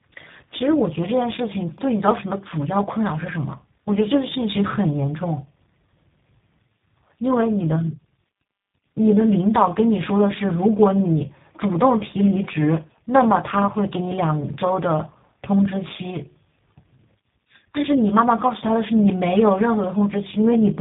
其实我觉得这件事情对你造成的主要困扰是什么？我觉得这件事情其实很严重，因为你的你的领导跟你说的是，如果你主动提离职，那么他会给你两周的通知期。但是你妈妈告诉他的是，你没有任何的通知期，因为你不